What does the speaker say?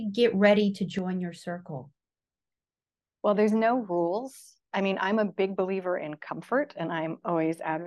get ready to join your circle? Well, there's no rules. I mean, I'm a big believer in comfort, and I'm always advocate